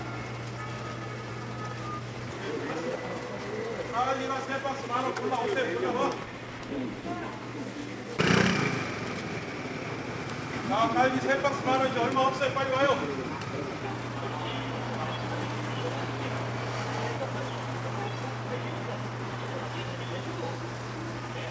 박스 만원 골라오세박스 만원 얼마 없어요 빨리 와요